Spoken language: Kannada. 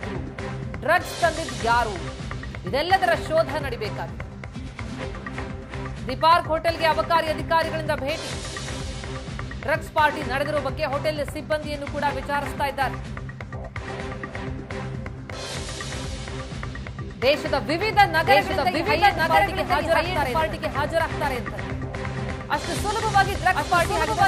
ಡ್ರಗ್ಸ್ ತಂದಿದ್ದು ಯಾರು ಇದೆಲ್ಲದರ ಶೋಧ ನಡಿಬೇಕಾಗಿದೆ ದಿಪಾರ್ಕ್ ಹೋಟೆಲ್ಗೆ ಅಬಕಾರಿ ಅಧಿಕಾರಿಗಳಿಂದ ಭೇಟಿ ಡ್ರಗ್ಸ್ ಪಾರ್ಟಿ ನಡೆದಿರುವ ಬಗ್ಗೆ ಹೋಟೆಲ್ ಸಿಬ್ಬಂದಿಯನ್ನು ಕೂಡ ವಿಚಾರಿಸ್ತಾ ಇದ್ದಾರೆ ದೇಶದ ವಿವಿಧ ನಗರಗಳಿಂದ ಈ ಹೈ ಎಂಡ್ ಪಾರ್ಟಿಗೆ ಹಾಜರಾಗ್ತಾರೆ ಅಂತಂದ್ರೆ ಅಷ್ಟು ಸುಲಭವಾಗಿ ಡ್ರಗ್ಸ್ ಪಾರ್ಟಿ ಹಾಗಿದ್ರೆ